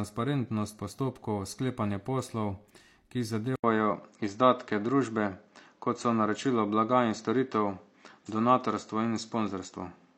transparentnost postopkov sklepanja poslov, ki zadevajo izdatke družbe, kot so naročilo blaga in storitev, donatorstvo in sponzorstvo.